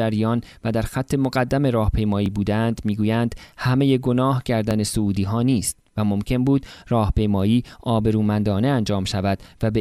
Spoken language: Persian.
جریان و در خط مقدم راهپیمایی بودند میگویند همه گناه گردن سعودی ها نیست و ممکن بود راهپیمایی آبرومندانه انجام شود و به